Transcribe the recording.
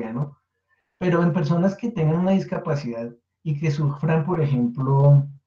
marcoviano, pero en personas que tengan una discapacidad y que sufran, por ejemplo,